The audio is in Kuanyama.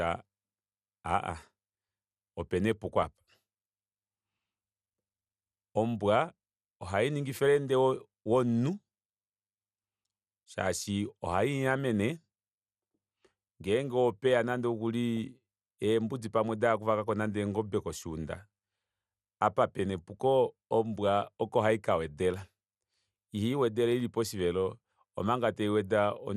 aaye opena epuko aapa ombwa ohaningi friende womunhu shaashi ohai mwaamene ngenge opeya nande ookuli eembudi pamwe dahala okuvakako nande eengobe koshuunda apa pena epuko ombwa oko haikawedela ihaiwedele poshivelo omanga omunhu